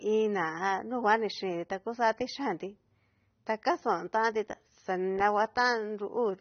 iin ná ha nunguan nixhiniti tá kuxatri yianti, ta kaston tanti ta xa ni nanguatan nru uu